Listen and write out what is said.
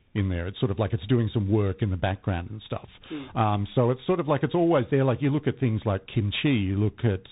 in there. It's sort of like it's doing some work in the background and stuff. Mm. Um, so it's sort of like it's always there. Like you look at things like kimchi, you look at